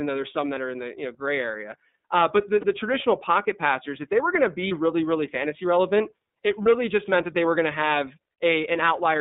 though there's some that are in the you know gray area. Uh, but the, the traditional pocket passers, if they were going to be really, really fantasy relevant, it really just meant that they were going to have a an outlier